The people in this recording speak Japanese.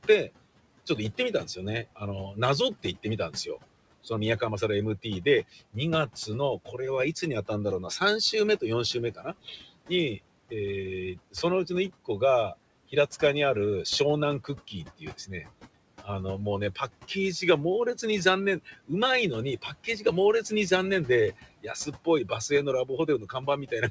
て、ちょっと行ってみたんですよね。あの、なぞって行ってみたんですよ。その宮川勝 MT で、2月の、これはいつにあったんだろうな、3週目と4週目かなに、えー、そのうちの1個が、平塚にある湘南クッキーっていうですね、あの、もうね、パッケージが猛烈に残念。うまいのに、パッケージが猛烈に残念で、安っぽいバスへのラブホテルの看板みたいな感